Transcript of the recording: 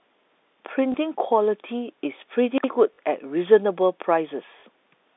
printing quality is pretty good at reasonable prices